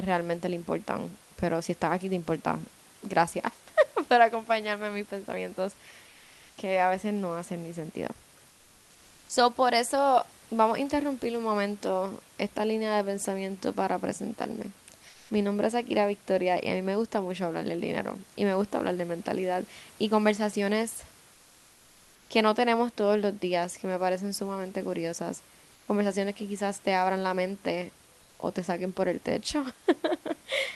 realmente le importan, pero si estás aquí te importa. Gracias por acompañarme en mis pensamientos que a veces no hacen ni sentido. So, por eso vamos a interrumpir un momento esta línea de pensamiento para presentarme. Mi nombre es Akira Victoria y a mí me gusta mucho hablar del dinero y me gusta hablar de mentalidad y conversaciones que no tenemos todos los días, que me parecen sumamente curiosas. Conversaciones que quizás te abran la mente o te saquen por el techo.